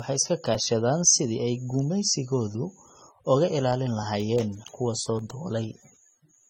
waxay iska kaashadaan sidii ay gumaysigooda uga ilaalin lahaayeen kuwa soo duulay.